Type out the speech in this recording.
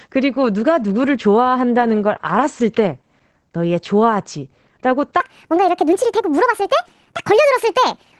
그리고 누가 누구를 좋아한다는 걸 알았을 때 너희의 좋아하지. 라고 딱 뭔가 이렇게 눈치를 태고 물어봤을 때, 딱 걸려들었을 때